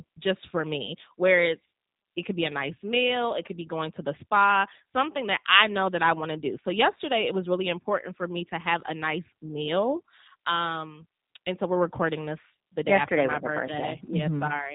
just for me, where it's it could be a nice meal it could be going to the spa something that i know that i want to do so yesterday it was really important for me to have a nice meal um and so we're recording this the day yesterday after my birthday, birthday. yeah mm-hmm. sorry